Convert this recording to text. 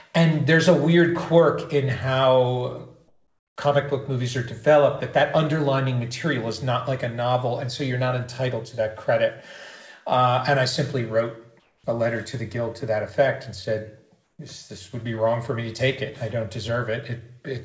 And there's a weird quirk in how comic book movies are developed that that underlining material is not like a novel. And so you're not entitled to that credit. Uh, and I simply wrote a letter to the guild to that effect and said, this, this would be wrong for me to take it. I don't deserve it. It it